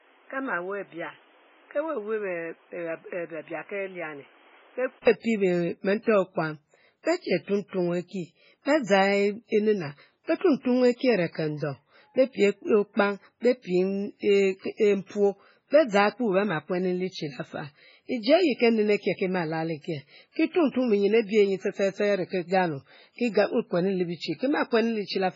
kema weh bian ke weh weh be biab keluani, be pie pie bento kuam, be che tung tung e'ki a're kendo are okpang bepie mpuo, be dzang ku be ma kuenu nu lefal iji ay kenen iji ayi ken ke lal lal aki, kima kueno le bichi le